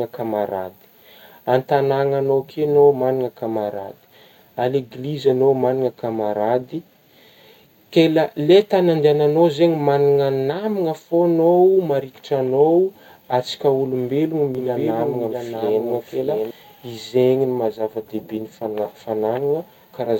kamarady an-tanagnagnao ke agnao managna kamarady a leglizy agnao managna kamarady, ke la-le tagny andehanagnao zegny managna namagna fô agnao marikitra agnao, antsika ôlombelogna mila namagna amin'ny fiainagna ke la izegny maha zava-dehibe ny fana-fananagna karazagna